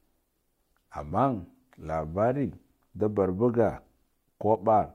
amman labari